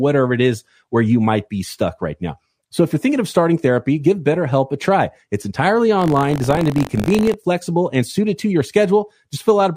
whatever it is where you might be stuck right now. So if you're thinking of starting therapy, give BetterHelp a try. It's entirely online, designed to be convenient, flexible, and suited to your schedule. Just fill out a